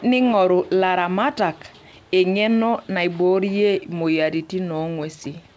neingoru laramatak eng'eno naiboorie moyiaritin oo ng'wesi.